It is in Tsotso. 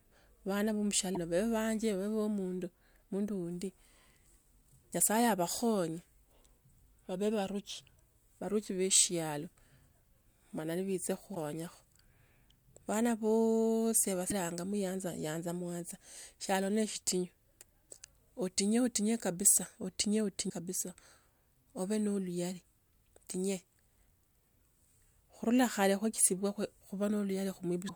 bana be mushialo mno babe banje, babe be mundu hundi nyasaye abakhonye babe baruchi baruchi be shialo mala beche khukhonyakho. Bana bosi basabila be muyanza yanza ramwa saa shialo nesitinyu, otinye otinye kabisa, otinye otinye kabisa obe no luyali, otinye khurula khale kwaechisibya kube no oluyali khu muibisi